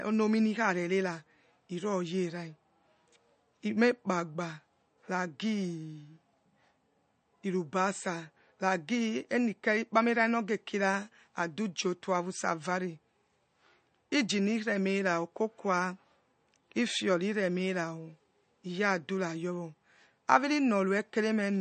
onominirarerera iroyera imeikpagba na go irutasa nagi eni ke ikpame ra nokira adu chi oto hausa vare iginiremera kokua ifiori remerao iyadura yowo aviri no rue rikeremeno,